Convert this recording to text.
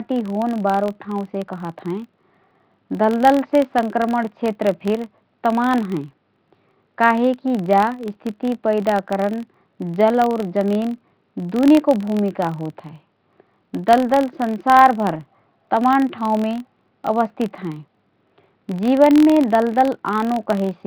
माटी होनबारो ठावँसे कहत हएँ । दलदलसे संक्रमण क्षेत्र फिर मानत हएँ काहे कि जा स्थिति पैदा करन जल और जमिन दुनेको भूमिका होत हए । दलदल संसारभर तमान ठावँमे अवस्थित हएँ । जीवनमे दलदल आनो कहेसे